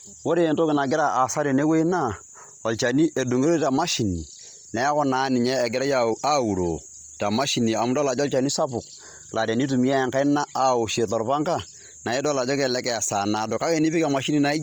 Ore entoki nagira aasa tene wuei naa olchani edung'itoi te mashini neeku naa ninye egirai auroo te mashini amu idol ajo olchani sapuk la tenitumiai ekaini awoshie torpanga naa idol aje kelelek eya esaa naado, kake enipik emashini naijo